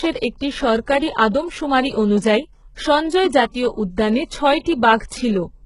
একটি সরকারী আদমশুমারি অনুযায়ী, সঞ্জয় জাতীয় উদ্যানে ছয়টি বাঘ ছিল।